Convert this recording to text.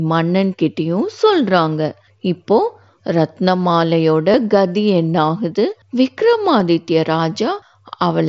மன்னன் கிட்டேயும் சொல்கிறாங்க இப்போ ரத்னமாலையோட கதி என்ன ஆகுது விக்ரமாதித்ய ராஜா அவளை